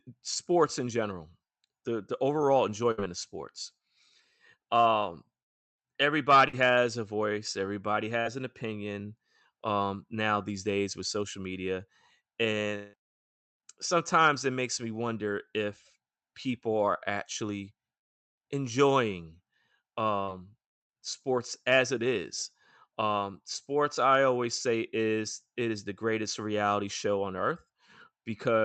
sports in general, the the overall enjoyment of sports. Um, everybody has a voice. Everybody has an opinion. Um, now these days with social media, and sometimes it makes me wonder if people are actually enjoying um, sports as it is. Um, sports, I always say, is it is the greatest reality show on earth because